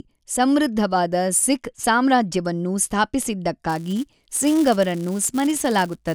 ಸಮೃದ್ಧವಾದ ಸಿಖ್ ಸಾಮ್ರಾಜ್ಯವನ್ನು ಸ್ಥಾಪಿಸಿದ್ದಕ್ಕಾಗಿ ಸಿಂಗ್ಅನ್ನು ಸ್ಮರಿಸಲಾಗುತ್ತದೆ.